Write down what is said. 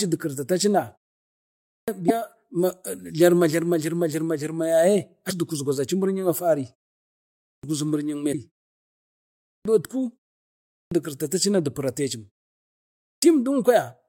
girma-girma. girma yaya kuskuzaci miryim kuri kusguzi miryim metkii nek afani, dotku dipiratecim piratim din kwaya